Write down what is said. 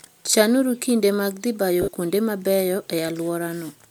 Chanuru kinde mag dhi bayo kuonde mabeyo e alworano.